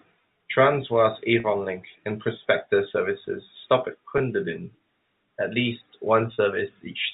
Transwa's "Avonlink" and "Prospector" services stop at Cunderdin, at least one service each